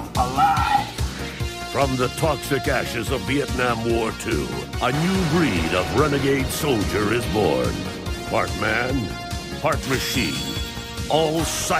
alive. From the toxic ashes of Vietnam War II, a new breed of renegade soldier is born. Part man, part machine, all cyber